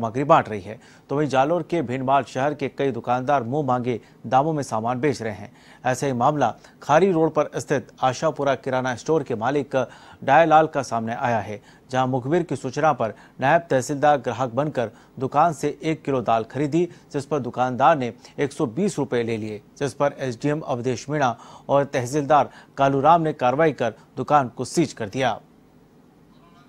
सामग्री बांट रही है तो वहीं जालोर के भिंडमाल शहर के कई दुकानदार मुंह मांगे दामों में सामान बेच रहे हैं ऐसा ही मामला खारी रोड पर स्थित आशापुरा किराना स्टोर के मालिक डायलाल का सामने आया है जहां मुखबिर की सूचना पर नायब तहसीलदार ग्राहक बनकर दुकान से एक किलो दाल खरीदी जिस पर दुकानदार ने 120 रुपए ले लिए जिस पर एसडीएम अवधेश मीणा और तहसीलदार कालूराम ने कार्रवाई कर दुकान को सीज कर दिया